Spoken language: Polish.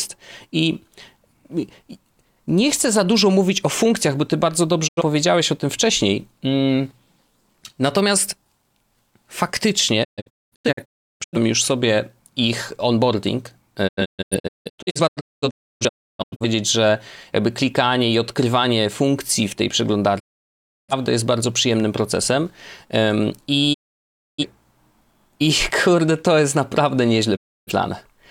I nie chcę za dużo mówić o funkcjach, bo ty bardzo dobrze opowiedziałeś o tym wcześniej. Mm. Natomiast faktycznie po tym, jak przeszedłem już sobie ich onboarding, E, który jest bardzo dobrze zrobiony. Muszę powiedzieć, że jakby klikanie i odkrywanie funkcji w tej przeglądarce naprawdę jest bardzo przyjemnym procesem i, i kurde, to jest naprawdę nieźle przemyślane